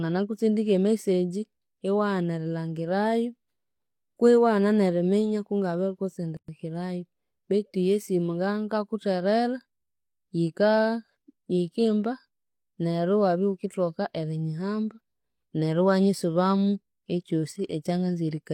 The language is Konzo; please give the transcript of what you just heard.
nanganakutsindika e message iwaghana erilhangirayu, kwihi iwaghana n'eriminya kungabirikutsindikirayu, betu iyo esimu ngabya ingakakuterera, yikaa, yikimba neryo iwabya iwukethuka erinyihamba neryo iwanyisubamu ekyosi ekyanganza erikania